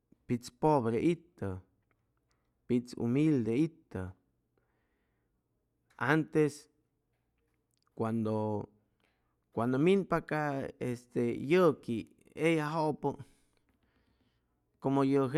pitz pobre itʉ pitz humilde itʉ antes cuando cuando minpa ca yʉqui eyajʉpʉ como ye